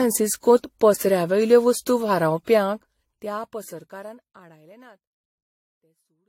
फ्रॅन्सिस्कोंत पसऱ्यावयल्यो वस्तू फारावप्यांक त्या पसरकारान आडायले नात. ते सूड